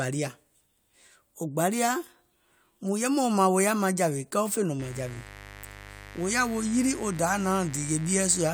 gbàliȧ, wo gbȧliȧ, mùŋ yɛmɛ̀um mȧȧŋ wò yaȧ maŋjàwè kɛɛ wo fè nɔ̀ŋ mȧŋjȧwè, wò yaȧ wo yilì wo Dayà nauŋ dììyè ɓieɛ̀ sùȧ